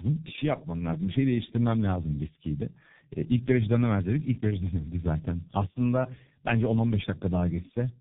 lazım, bir şey yapmam lazım, bir şey değiştirmem lazım riskiydi. E, ilk viraj dönemez dedik, ilk viraj dönemedi zaten. Aslında bence 10-15 dakika daha geçse